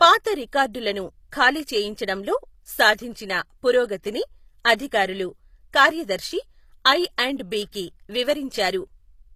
పాత రికార్డులను ఖాళీ చేయించడంలో సాధించిన పురోగతిని అధికారులు కార్యదర్శి ఐ అండ్ బికి వివరించారు.